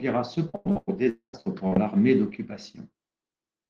vira cependant au désastre pour l'armée d'occupation.